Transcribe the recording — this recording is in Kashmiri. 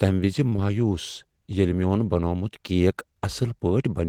تمہ وز مایوس ییٚلہ میون بنومُت کیک اصل پٲٹھۍ